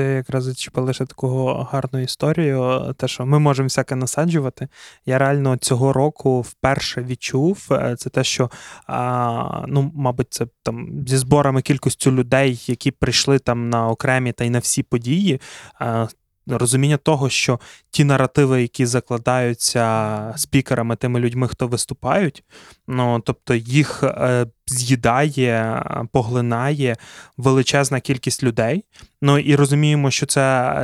якраз зачіпали ще таку гарну історію, те, що ми можемо всяке насаджувати. Я реально цього року вперше відчув е, це те, що а, ну, мабуть, це там зі зборами кількістю людей, які прийшли там на окремі та й на всі події. А, е, Розуміння того, що ті наративи, які закладаються спікерами, тими людьми, хто виступають, ну тобто їх е, з'їдає, поглинає величезна кількість людей, Ну і розуміємо, що це